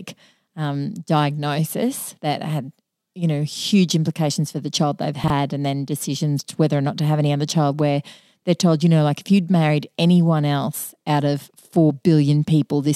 um, diagnosis that had, you know, huge implications for the child they've had, and then decisions to whether or not to have any other child where they're told, you know, like if you'd married anyone else out of 4 billion people, this